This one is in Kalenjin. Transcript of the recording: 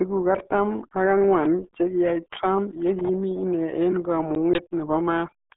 Tuguk artam ak angwan chekiyai trump yekimii inee eng kamunget nepo maat